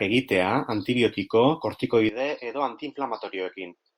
egitea antibiotiko, kortikoide edo anti-inflamatorioekin.